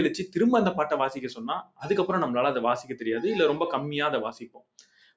கழித்து திரும்ப அந்த பாட்டை வாசிக்க சொன்னால் அதுக்கப்புறம் நம்மளால் அதை வாசிக்க தெரியாது இல்லை ரொம்ப கம்மியாக அதை வாசிப்போம்